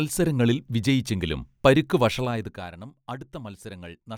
മൽസരങ്ങളിൽ വിജയിച്ചെങ്കിലും പരുക്കു വഷളായതു കാരണം അടുത്ത മൽസരങ്ങൾ